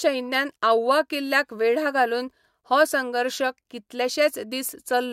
सैन्यान आऊवा किल्ल्याक वेढा घालून हो संघर्श कितलेशेच दीस चललो.